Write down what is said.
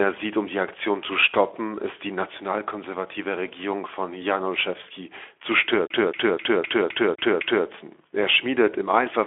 er sieht, um die Aktion zu stoppen, ist die nationalkonservative Regierung von Janoszewski zu stürzen. Er schmiedet im Eilverfahren